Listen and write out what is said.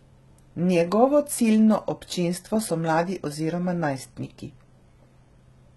Njegovo ciljno občinstvo so mladi oziroma najstniki.